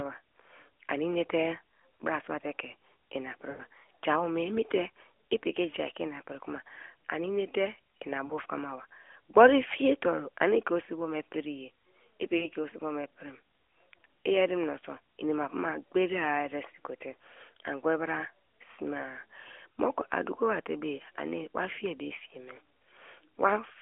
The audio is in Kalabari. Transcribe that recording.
aninate brasua te ke ina pri ba aninate brasua te ke ina pri kuma animate ina bufkamaba gbori fie toru ani ke o sibo me premi iyerimeso ina ma pu ma gberie ersi gote an gbor bra sme-a, ma ke a duko bate ma ye ani wa fiai be fieme wa